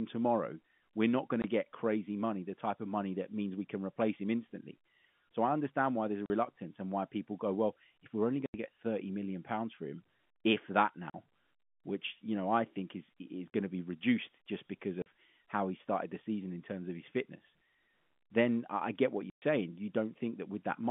tomorrow, we're not going to get crazy money, the type of money that means we can replace him instantly. So I understand why there's a reluctance and why people go, well, if we're only going to get 30 million pounds for him, if that now, which you know I think is is going to be reduced just because of how he started the season in terms of his fitness. Then I get what you're saying. You don't think that with that